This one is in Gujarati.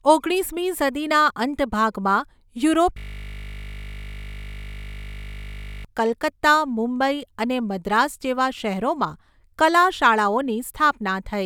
ઓગણીસમી સદીના અંત ભાગમાં યુરોપીયન કલકત્તા મુંબઈ અને મદ્રાસ જેવા શહેરોમાં કલા શાળાઓની સ્થાપના થઈ.